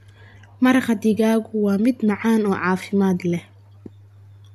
Maraq digaagu waa mid macaan oo caafimaad leh.